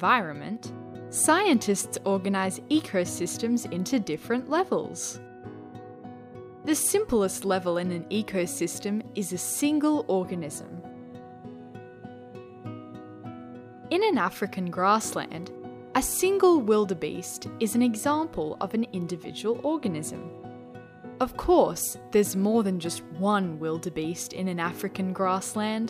environment, scientists organise ecosystems into different levels. The simplest level in an ecosystem is a single organism, in an African grassland, a single wildebeest is an example of an individual organism. Of course, there's more than just one wildebeest in an African grassland.